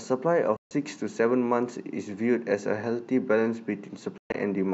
supply of six to Seven months is viewed as A healthy balance between supply and demand